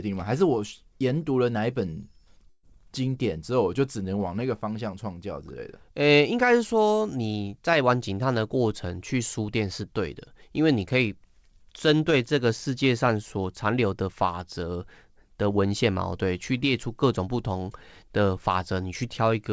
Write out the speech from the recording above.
定吗？还是我研读了哪一本？经典之后，我就只能往那个方向创教之类的。诶，应该是说你在玩警探的过程，去书店是对的，因为你可以针对这个世界上所残留的法则的文献嘛，对，去列出各种不同的法则，你去挑一个，